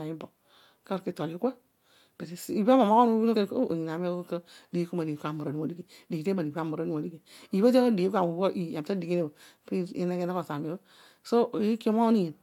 ami. because kol ki tolio kua. ibhabho aninmoghom bho oniin ami aghol dighi kua ma dighi kua ami umaradio. iibha odi aghol dighi kua kaami udighi õbhõ piibha ne neghe enogho zami õbhõ so iikiom ami